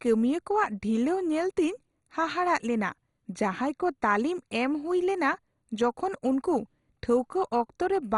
ᱠᱟᱹᱢᱤᱭᱟᱹ ᱠᱚᱣᱟᱜ ᱰᱷᱤᱞᱟᱹᱣ ᱧᱮᱞᱛᱮᱧ ᱦᱟᱦᱟᱲᱟᱜ ᱞᱮᱱᱟ ᱡᱟᱦᱟᱸᱭ ᱠᱚ ᱛᱟᱹᱞᱤᱢ ᱮᱢ ᱦᱩᱭ ᱞᱮᱱᱟ ᱡᱚᱠᱷᱚᱱ ᱩᱱᱠᱩ ᱴᱷᱟᱹᱣᱠᱟᱹ ᱚᱠᱛᱚ ᱨᱮ